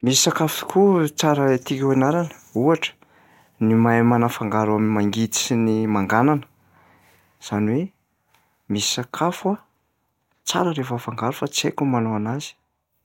Misy sakafo koa tsara tiako hianarana ohatra ny mahay manafangaro am'mangidy sy ny manganana. Zany hoe misy sakafo a, tsara rehefa afangaro fa tsy haiko ny manao anazy